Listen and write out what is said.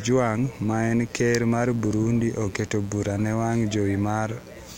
Ojwang maen Ker mar Burundi oketo bura ne wang jowi mar